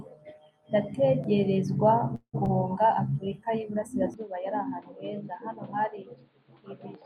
yategerezwa guhunga. afurika y'iburasirazuba yari ahantu heza. hano hari ibisobanuro